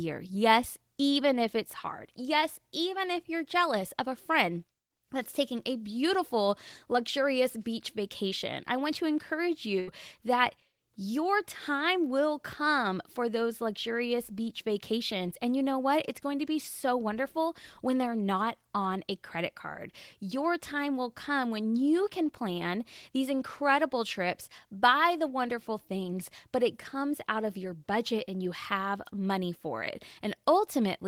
year. Yes, even if it's hard. Yes, even if you're jealous of a friend that's taking a beautiful, luxurious beach vacation. I want to encourage you that your time will come for those luxurious beach vacations. And you know what? It's going to be so wonderful when they're not on a credit card. Your time will come when you can plan these incredible trips, buy the wonderful things, but it comes out of your budget and you have money for it. And ultimately,